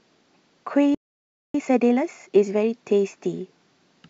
Quesadillas is very tasty